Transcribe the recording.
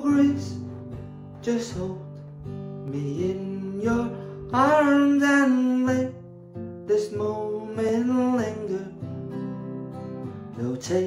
grace, just hold me in your arms and let this moment linger. Though take